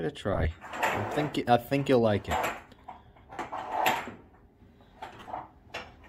it a try. I think I think you'll like it.